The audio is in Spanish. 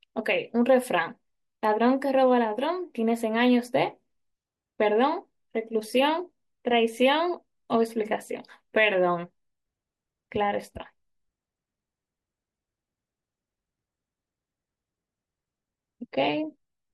ok, un refrán. Ladrón que roba a ladrón, tiene 100 años de perdón, reclusión, traición o explicación. Perdón, claro está. Ok,